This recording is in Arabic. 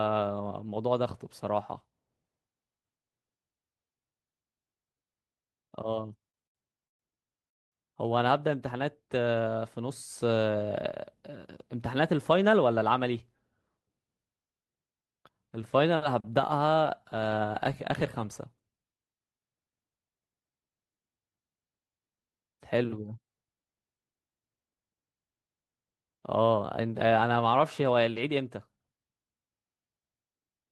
فموضوع ضغط بصراحة اه هو أنا هبدأ امتحانات آه، في نص آه، آه، امتحانات الفاينل ولا العملي؟ الفاينل هبدأها آه، آخ- آخر خمسة حلو اه أنت- انا ما اعرفش هو العيد امتى